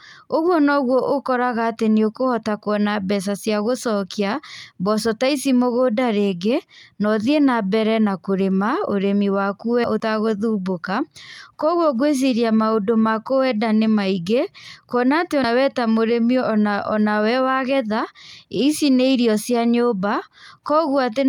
ũguo noguo ũkoraga nĩũkũhota kuona mbeca cia gũcokia mboco ta ici mũgũnda rĩngĩ no thiĩ na mbere na kũrĩma, ũrĩmi waku we ũtaguthumbuka. Koguo gwiciria maũndũ ma kwenda nĩ maingĩ, kuona wee wĩ ta mũrimĩ onawe wa metha ici nĩ irio cia nyũmba, koguo